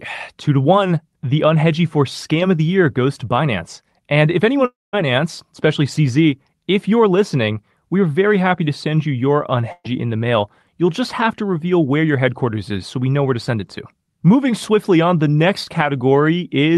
two to one. The unhedgy for scam of the year goes to Binance. And if anyone Binance, especially CZ, if you're listening, we are very happy to send you your unhedgy in the mail. You'll just have to reveal where your headquarters is so we know where to send it to. Moving swiftly on, the next category is